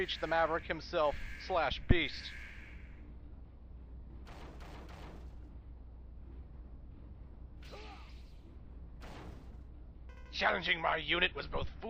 reached the Maverick himself, Slash Beast. Challenging my unit was both